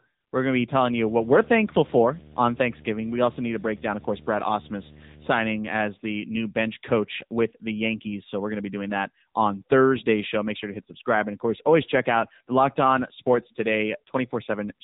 we're going to be telling you what we're thankful for on Thanksgiving. We also need to break down, of course, Brad Ausmus signing as the new bench coach with the Yankees. So we're going to be doing that on Thursday's show. Make sure to hit subscribe. And of course, always check out the Locked On Sports Today 24 7